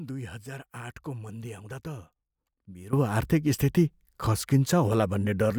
दुई हजार आठको मन्दी आउँदा त मेरो आर्थिक स्थिति खस्किन्छ होला भन्ने डरले